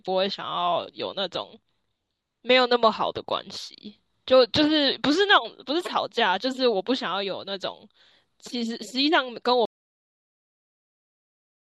不会想要有那种没有那么好的关系，就就是不是那种不是吵架，就是我不想要有那种其实实际上跟我